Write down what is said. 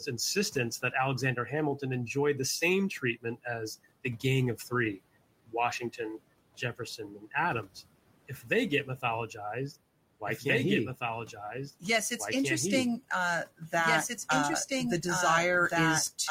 insistence that Alexander Hamilton enjoyed the same treatment as the Gang of Three Washington, Jefferson, and Adams. If they get mythologized, why can't he? Yes, it's interesting uh, that uh, the desire is to